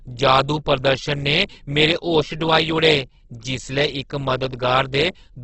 जादू प्रदर्शन ने मेरे होश डुआई ओड़े जिसलै इक मददगार दे